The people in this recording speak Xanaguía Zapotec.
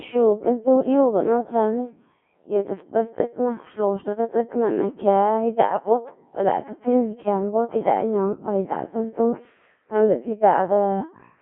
xiu pintur yu gunu këná y después dzekna xloxla dzekna lëꞌná kë idëꞌ bot, ber lëꞌkga tiner këná bot idëꞌ ñaná par idëꞌ pintur, saꞌnda diꞌltsa idëꞌda